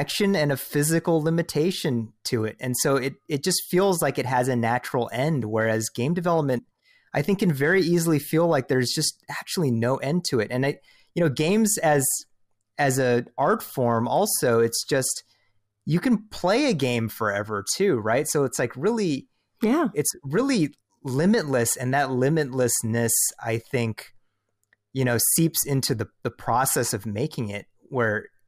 connection and a physical limitation to it. And so it it just feels like it has a natural end whereas game development I think can very easily feel like there's just actually no end to it. And I, you know, games as as an art form, also, it's just you can play a game forever too, right? So it's like really, yeah, it's really limitless, and that limitlessness, I think, you know, seeps into the the process of making it, where